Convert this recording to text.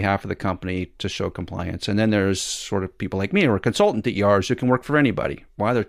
behalf of the company to show compliance, and then there's sort of people like me who are consultant DERs who can work for anybody. Why there are